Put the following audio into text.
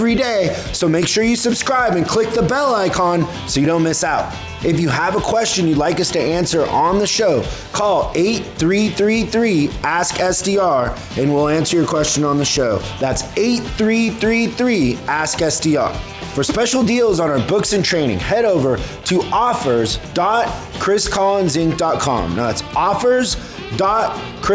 day, so make sure you subscribe and click the bell icon so you don't miss out. If you have a question you'd like us to answer on the show, call 8333 Ask SDR and we'll answer your question on the show. That's 8333 Ask SDR. For special deals on our books and training, head over to offers.chriscollinsinc.com. Now that's offers dot